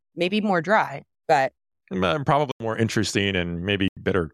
Maybe more dry, but probably more interesting and maybe better